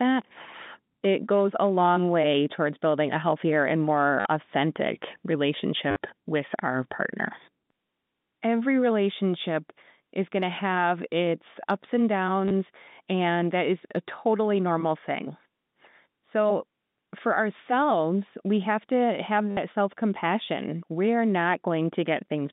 that, it goes a long way towards building a healthier and more authentic relationship with our partner. Every relationship is going to have its ups and downs, and that is a totally normal thing. So, for ourselves, we have to have that self compassion. We're not going to get things